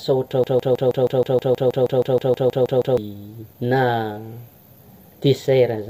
asa ohatra na dessera